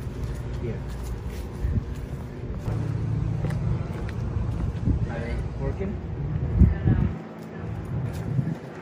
here.